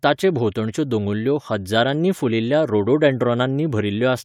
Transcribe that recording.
ताचे भोंवतणच्यो दोंगुल्ल्यो हज्जारांनी फुलिल्ल्या रोडोडेंड्रॉनांनी भरिल्ल्यो आसतात.